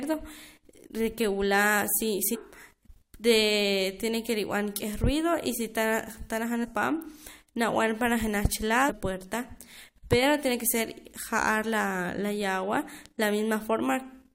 reke wula si de tiene ke rib'an k'eh ruido y si tah tah najaam natz'apaam nab'an pan la jenaj cha lado la sa puerta pero tiene ke ser ja'ar laa la yaawa la misma forma